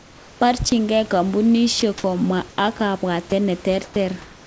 Borchinge kompunishek kobwa ak kabwatet neterter.